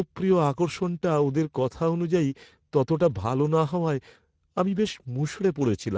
জনপ্রিয় আকর্ষণটা ওদের কথা অনুযায়ী ততটা ভালো না হওয়ায় আমি বেশ মুষড়ে পড়েছিলাম।